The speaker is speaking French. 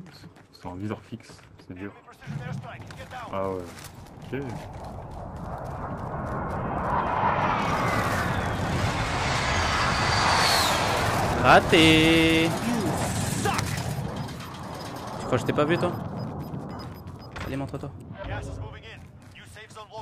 C'est en viseur fixe, c'est dur. Ah ouais. Ok. raté Tu crois que je t'ai pas vu toi Allez montre toi